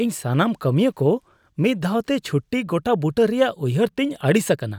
ᱤᱧ ᱥᱟᱱᱟᱢ ᱠᱟᱹᱢᱤᱭᱟᱹ ᱠᱚ ᱢᱤᱫ ᱫᱷᱟᱣ ᱛᱮ ᱪᱷᱩᱴᱤ ᱜᱚᱴᱟᱵᱩᱴᱟᱹ ᱨᱮᱭᱟᱜ ᱩᱭᱦᱟᱹᱨ ᱛᱮᱧ ᱟᱹᱲᱤᱥ ᱟᱠᱟᱱᱟ